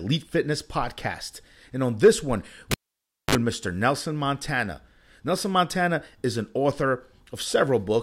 Elite Fitness Podcast. And on this one, Mr. Nelson Montana. Nelson Montana is an author of several books.